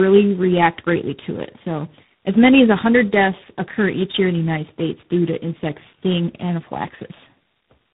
really react greatly to it. So, as many as 100 deaths occur each year in the United States due to insect sting anaphylaxis.